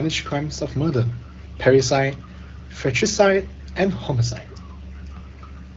punished crimes of murder: parricide, fratricide and homicide.